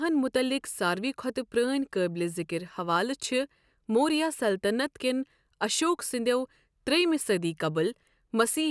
مٗتعلق ساروٕے کھوتہٕ پرٲنۍ قٲبلِ ذکر حوالہٕ چھِ موریہ سلطنت کٮ۪ن اشوک سنٛدیو ترٛیمہِ صدی قبل مسیح